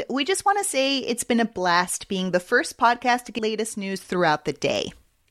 we just want to say it's been a blast being the first podcast to give latest news throughout the day.